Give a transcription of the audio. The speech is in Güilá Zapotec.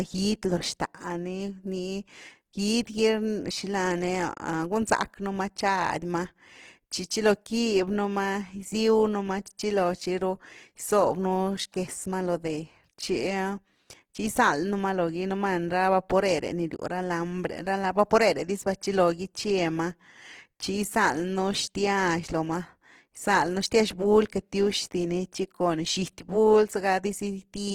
gidy lo xtá, ni ni gidy gy xila ni gunzack nu ma tchady ma, tchi chilo kibynu ma, giziw nú ma tchi chilo tchiru gysob nú xckez ma lo déh tchi gisalnu ma logy, numá ra vaporer’e ni ryw ra lambre, ra vaporer’e diz va tchi logy tchema tchi gizald nú xtiax lo ma, gizalnu xtiax bul, queity tywx di ni, tchi cun xity buly, zega dizi